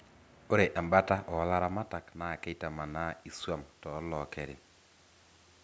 ore embata oo laramatak naa keitamanaa iswam too lokerin